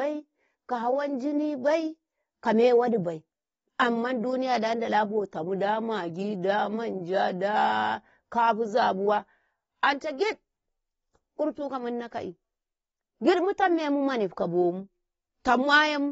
bai, ka hawan jinibai, ka mewadibai, amman duniya Nda Ndala ba tami da magi da manja da kafi zabuwa anca gid ƙurtuka mun naka'i gid mutan memu manif kabomu tamma'yam